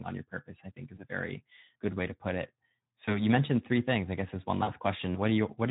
on your purpose, I think, is a very good way to put it. you mentioned three things. I guess is one last question. What are your what are